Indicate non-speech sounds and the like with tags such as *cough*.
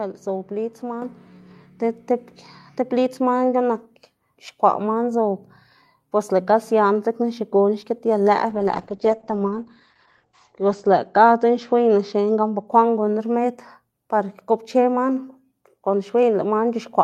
bel zob lidz man, *noise* ti tib tib lidz manga nak xkwaꞌ man zob, bos lëꞌ ga sianá dzekna xiguná xkidia lëꞌ ber lëꞌkga c̲h̲ëtda man, los lëꞌ ga dzekna xwiyná xnená gan bekwaꞌn gunn- ná rmed par goꞌpche man, konde xwiyná lëꞌ man c̲h̲ixkwaꞌgala